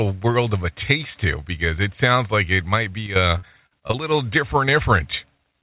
world of a taste to? Because it sounds like it might be a, a little different, different